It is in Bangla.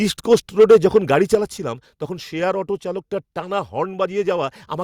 ইস্ট কোস্ট রোডে যখন গাড়ি চালাচ্ছিলাম তখন শেয়ার অটো চালকটার টানা হর্ন বাজিয়ে যাওয়া আমাকে